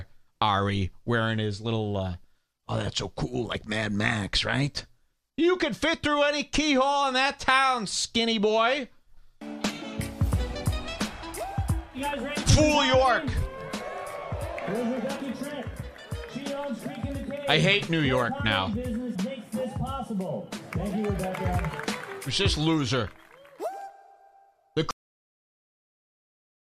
Ari wearing his little, uh, oh, that's so cool, like Mad Max, right? You can fit through any keyhole in that town, skinny boy. You Fool York. I hate New York now possible. Thank you, Rebecca. Who's this loser? The